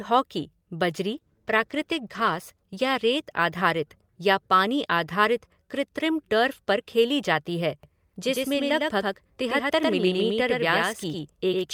hockey बजरी, प्राकृतिक घास या रेत आधारित या पानी आधारित कृत्रिम टर्फ़ पर खेली जाती है जिसमें लगभग तिहत्तर मिलीमीटर व्यास की एक छोटी,